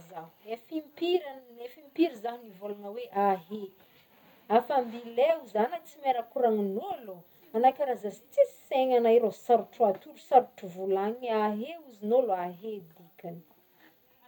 zaho, efa impiry aho- efa impiry zaho nivolagna hoe ah he afa ambile hoy za agna ma tsy me raha koragnogn'olo agna i karaha zaza tsisy saigny anga i rô sarotro atoro, sarotro volagnigny e, ahe ozy gn'olo, ahe dikany.